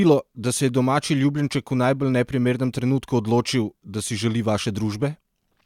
da se je domači ljubljenček v najbolj neprimernem trenutku odločil, da si želi vaše družbe?